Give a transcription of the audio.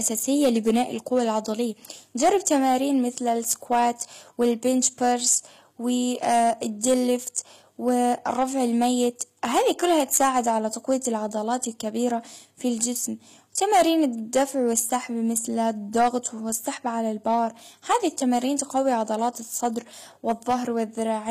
أساسية لبناء القوة العضلية، جرب تمارين مثل الإسكوات والبنش بيرس والديل ليفتو الرفع الميت، هذه كلها تساعد على تقوية العضلات الكبيرة في الجسم، تمارين الدفع والسحب مثل الضغط ،والسحب على البار هذه التمارين تقوي عضلات الصدر، والظهر والذراعين،